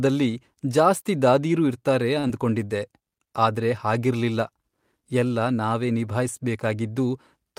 ಜಾಸ್ತಿ ದಾದೀರು ಇರ್ತಾರೆ ಅಂದ್ಕೊಂಡಿದ್ದೆ, ಆದ್ರೆ ಹಾಗಿರ್ಲಿಲ್ಲ. ಎಲ್ಲ ನಾವೇ ನಿಭಾಯ್ಸ್ಬೇಕಾಗಿದ್ದು